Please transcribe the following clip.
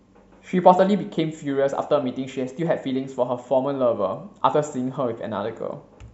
she reportedly became furious after admitting she still had feelings for her former lover after seeing her with another girl